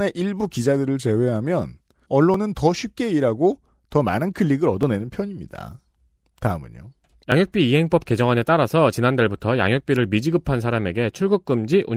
일부 기자들을 제외하면 언론은 더 쉽게 일하고 더 많은 클릭을 얻어내는 편입니다. 다음은요. 양육비 이행법 개정안에 따라서 지난달부터 양육비를 미지급한 사람에게 출국금지,